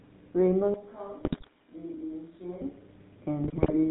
Raymond Kang Lee Yi Shyan and Harry